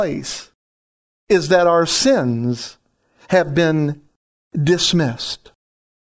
place is that our sins have been dismissed.